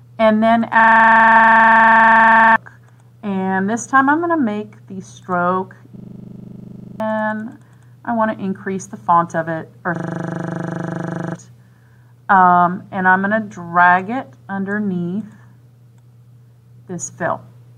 and then And this time I'm going to make the stroke and I want to increase the font of it, or um, and I'm going to drag it underneath this fill.